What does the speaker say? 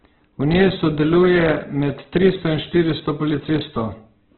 V njej sodeluje med tristo in štiristo policistov.